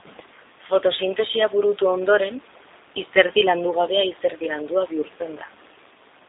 Fotosintesia burutu ondoren, izerdi landugabea izerdi landua bihurtzen da.